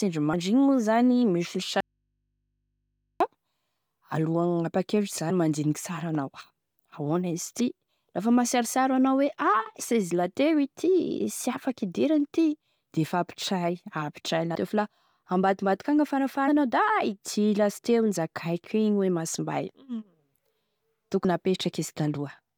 sindrimandry igny moa zany misy olo sasany fa alohane manapakevitry zany mandiniky tsara anao ahoana izy ity lefa masiarosiaro anao hoe a sy izy lateo izy ity sy afaky hidiragny ty defa apitray apitray lateo fa ambadimbadiky agny afarafara anao da a ity lasteo e nozakaiko igny hoe e masimbay tokony napetraky izy taloha.